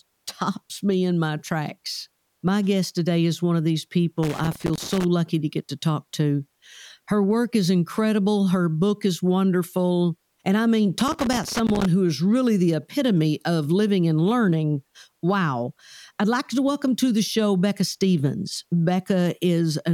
stops me in my tracks. My guest today is one of these people I feel so lucky to get to talk to. Her work is incredible, her book is wonderful. And I mean, talk about someone who is really the epitome of living and learning. Wow. I'd like to welcome to the show Becca Stevens. Becca is an